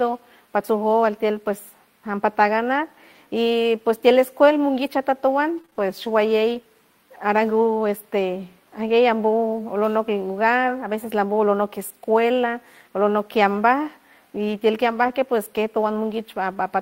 patsojow altiel, ps jan pata ganar ps y tiel escuel monguich, atatuan ps showalley aranguw este ajguey ambuw olonock y lugar a veces lambuw alonock escuela, olonock kiambaj y tiel kiambaj, kej ps kej toan monguich a-